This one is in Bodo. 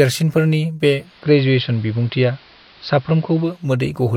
देरसिनफोरनि बे ग्रेजुएशन बिबुंथिआ साफ्रोमखौबो मोदै